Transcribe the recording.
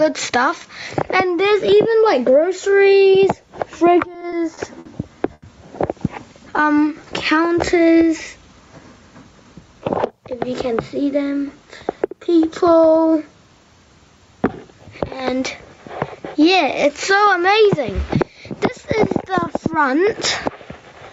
good stuff. And there's even like groceries, fridges, um, counters, if you can see them, people, and yeah, it's so amazing. This is the front